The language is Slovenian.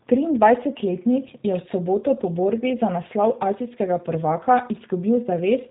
Triindvajsetletnik je v soboto po borbi za naslov azijskega prvaka izgubil zavest